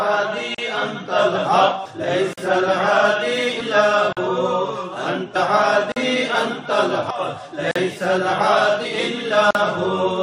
الهادي أنت الحق ليس الهادي إلا هو أنت الهادي أنت الحق ليس الهادي إلا هو